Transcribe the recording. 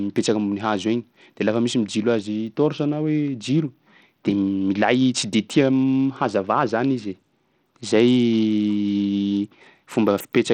mipetraky ambony hazo egny. De lafa misy mijilo azy torche na hoe jiro de milay i tsy de tia hazavà zany izy e, zay fomba fipetrakiny.